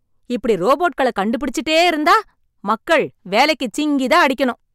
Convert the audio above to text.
இப்டி ரோபோட்களை கண்டுபிடிச்சிட்டே இருந்தா, மக்கள் வேலைக்கு சிங்கிதான் அடிக்கணும்...